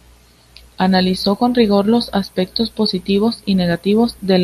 Analizó con rigor los aspectos positivos y negativos de